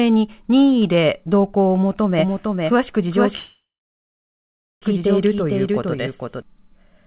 に任意で同行を求め詳しく事情を聞いているということです